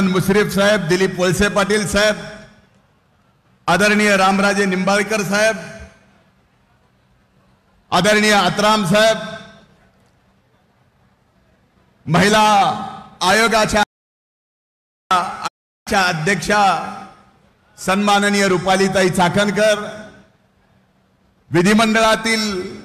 मुश्रीफ साहेब दिलीप वळसे पाटील साहेब आदरणीय रामराजे निंबाळकर साहेब आदरणीय आत्राम साहेब महिला आयोगाच्या अध्यक्षा सन्माननीय रुपालीताई चाकणकर विधिमंडळातील